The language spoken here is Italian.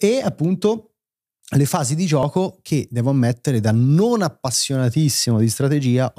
e appunto le fasi di gioco che devo ammettere da non appassionatissimo di strategia